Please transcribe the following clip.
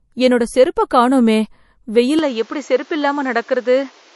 என்னோட செருப்ப காணோமே.. வெயில்ல எப்படி செருப்பில்லாம நடக்கறது....